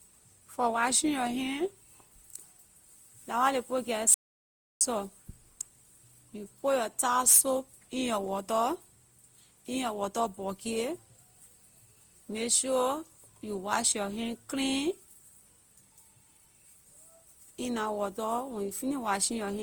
For washing your hand la why ley people get sanitizer you put your time soap in your water in your water bucky make sure you wash your hand clean in la water when you finish washing your